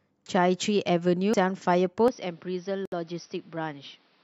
Chai Chee Avenue San Fire Post and Prison Logistic Branch